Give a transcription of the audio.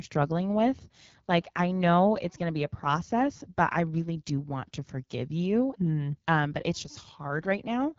struggling with. Like, I know it's going to be a process, but I really do want to forgive you. Mm. Um, but it's just hard right now